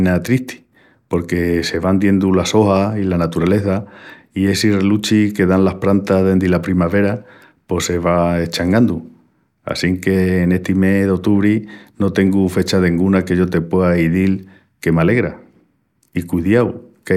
tristi porque se ya van diendu las ojas i la naturaleza i essi reluchi que dan las prantas dendi la primavera pos se va eschangandu. Assinque en esti mes d'otubri no tengu fecha denguna que yo te puea izil que m'alegra. I cudiau qu'ai